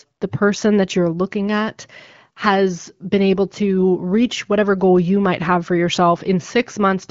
the person that you're looking at has been able to reach whatever goal you might have for yourself in six months